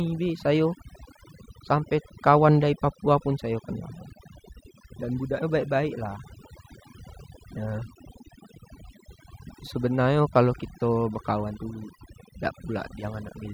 ni bae sayo sampai kawan budak dari papua pun sayo kenal, dan budak nyo baik-baik lah, nah sebenar nyo kalua kito bekawan tu dak pulak kito nak